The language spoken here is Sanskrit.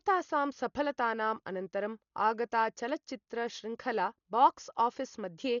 एतासां सफलतानाम् अनन्तरम् आगता चलच्चित्र शृङ्खला बाक्स्आफिस् मध्ये